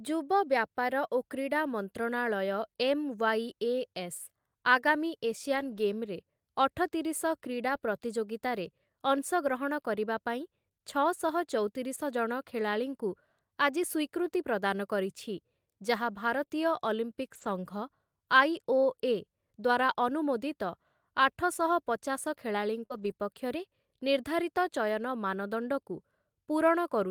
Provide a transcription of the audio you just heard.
ଯୁବ ବ୍ୟାପାର ଓ କ୍ରୀଡ଼ା ମନ୍ତ୍ରଣାଳୟ ଏମ୍‌.ୱାଇ.ଏ.ଏସ୍‌. ଆଗାମୀ ଏସିଆନ୍ ଗେମ୍‌ ରେ ଅଠତିରିଶ କ୍ରୀଡ଼ା ପ୍ରତିଯୋଗୀତାରେ ଅଂଶଗ୍ରହଣ କରିବା ପାଇଁ ଛଅଶହ ଚଉତିରିଶ ଜଣ ଖେଳାଳୀଙ୍କୁ ଆଜି ସ୍ୱୀକୃତି ପ୍ରଦାନ କରିଛି, ଯାହା ଭାରତୀୟ ଅଲମ୍ପିକ୍‌ ସଙ୍ଘ ଆଇ.ଓ.ଏ. ଦ୍ୱାରା ଅନୁମୋଦିତ ଆଠଶହ ପଚାଶ ଖେଳାଳିଙ୍କ ବିପକ୍ଷରେ ନିର୍ଦ୍ଧାରିତ ଚୟନ ମାନଦଣ୍ଡକୁ ପୂରଣ